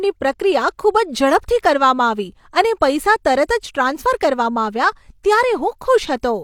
પ્રક્રિયા ખૂબ જ ઝડપથી કરવામાં આવી અને પૈસા તરત જ ટ્રાન્સફર કરવામાં આવ્યા ત્યારે હું ખુશ હતો.